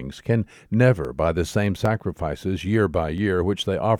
can never, by the same sacrifices year by year which they offer